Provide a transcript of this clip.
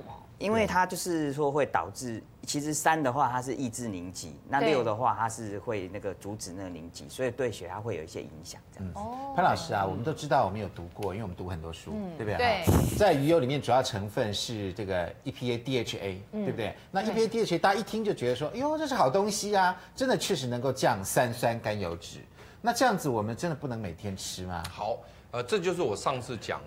么？因为它就是说会导导致其实三的话，它是抑制凝集；那六的话，它是会那个阻止那个凝集，所以对血压会有一些影响。这样。潘老师啊，我们都知道，我们有读过，因为我们读很多书，对不对？在鱼油里面，主要成分是这个 EPA、DHA，对不对？那 EPA、DHA 大家一听就觉得说，哎呦，这是好东西啊，真的确实能够降三酸甘油脂。那这样子，我们真的不能每天吃吗？好，呃，这就是我上次讲